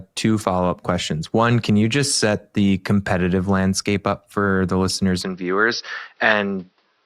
two follow up questions. One, can you just set the competitive landscape up for the listeners and viewers? And